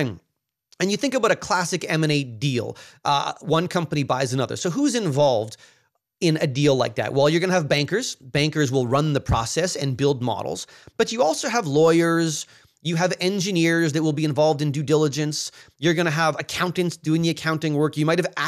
And you think about a classic M&A deal. Uh, one company buys another. So who's involved? in a deal like that? Well, you're going to have bankers. Bankers will run the process and build models, but you also have lawyers. You have engineers that will be involved in due diligence. You're going to have accountants doing the accounting work. You might have